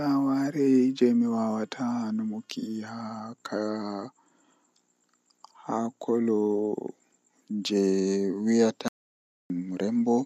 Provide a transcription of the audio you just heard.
Ah ndikkinami mi yaha dow mi laara ko woni ton dow mi nasta